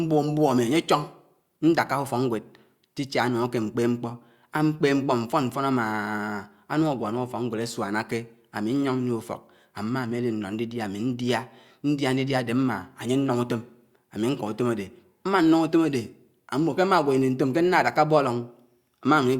mbọbọ mbọb mi ánéchọñ ndáká ùfọkngwed, titia ánuké kpèp mkpọ. Ankpé mkpọ mfon-mfon ámá-á, ánungwọ idáhá ùfọkñgwéd ásuánáke, ámi nyoñg dï ùkak, ámámi ádinọ ndidia ndia ndidiáde mma, ánye ñnun ùtom. àmi ñká ùtom àdé. Amánnuŋ ùtom àdé ámi mmò ké àmágwọ ini ntom ké nnádákà àbòdò, ámánuñ